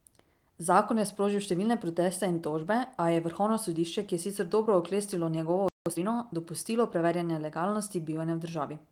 Zakon je sprožil številne proteste in tožbe, a je vrhovno sodišče, ki je sicer dobro oklestilo njegovo ostrino, dopustilo preverjanje legalnosti bivanja v državi.